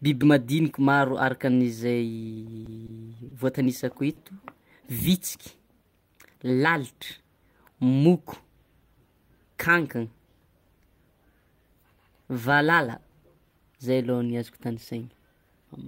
biby madiniky maro arakan'izay voatanisako eto: vitsiky, lalitra, moko, kankana, valala, zay lo ny azoko tanisaina.